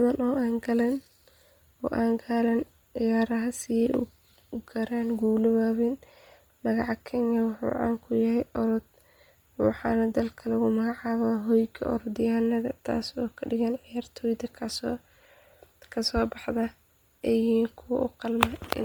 badan in ay galaan ciyaaraha si ay u gaaraan guulo waaweyn magaca kenya wuxuu caan ku yahay orodka waxaana dalka lagu magacaabaa hoyga orodyahannada taasoo ka dhigan in ciyaartooyda kasoo baxda ay yihiin kuwo u qalma in